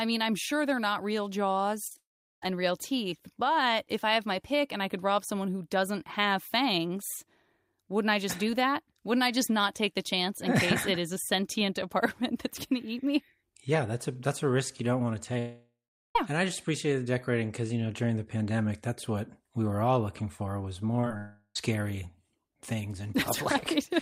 mean, I'm sure they're not real jaws and real teeth, but if I have my pick and I could rob someone who doesn't have fangs, wouldn't I just do that? wouldn't I just not take the chance in case it is a sentient apartment that's going to eat me? Yeah, that's a that's a risk you don't want to take. Yeah. And I just appreciated the decorating because, you know, during the pandemic, that's what we were all looking for was more scary things in public. That's right.